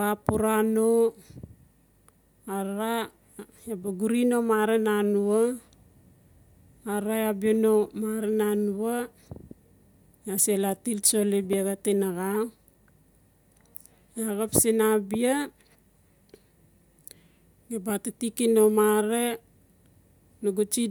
apura no arara iaa ba gurei no mara nanu. Arai abia no mara nanua iaa sela tik tsoli biaxa tinaxa iaa xap siin abia iaa ba atitiki no mara nugu tsie